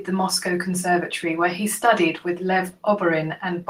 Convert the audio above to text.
the Moscow Conservatory where he studied with Lev Oborin and